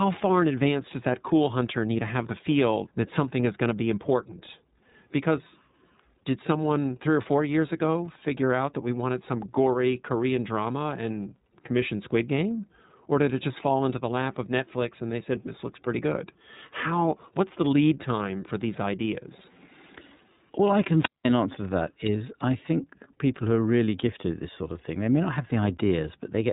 far in advance does that cool hunter need to have the feel that something is going to be important? Because did someone three or four years ago figure out that we wanted some gory Korean drama and commission Squid Game? Or did it just fall into the lap of Netflix and they said, this looks pretty good? How, what's the lead time for these ideas? All I can answer to that is I think people who are really gifted at this sort of thing, they may not have the ideas, but they get